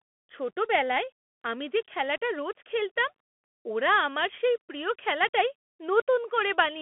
ছোটবেলায় আমি যে খেলাটা রোজ খেলতাম, ওরা আমার সেই প্রিয় খেলাটাই নতুন করে